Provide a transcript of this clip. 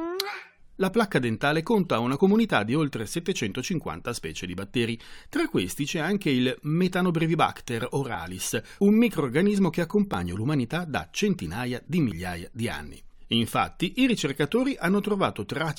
la placca dentale conta una comunità di oltre 750 specie di batteri. Tra questi c'è anche il Metanobrevibacter oralis, un microorganismo che accompagna l'umanità da centinaia di migliaia di anni. Infatti, i ricercatori hanno trovato tracce